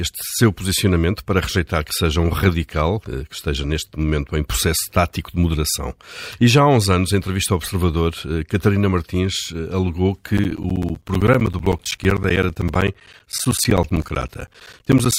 este seu posicionamento para rejeitar que seja um radical, eh, que esteja neste momento em processo tático de moderação. E já há uns anos, em entrevista ao Observador, eh, Catarina Martins eh, alegou que o programa do Bloco de Esquerda era também social-democrata. Temos assim